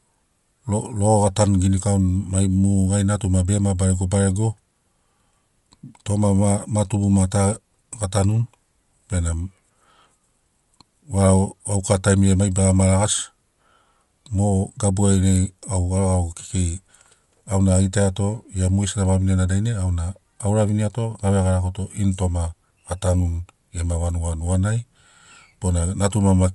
Lo- logo ga tanuginikauni ma- mu gai natuma begema baregobarego toma va ma natuma ga tanuni benamo varau gauka taimiriai mai bagama ragasi mo gabuai dainai au garagogu kekei auna a gitaiato gia mogesi vavine dainai auna a uraviniato gave garagoto ini toma ga tanuni gema vanuga nuganai bona natuma maki